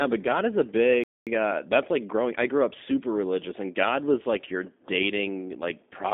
but God is a big uh that's like growing I grew up super religious and God was like your dating like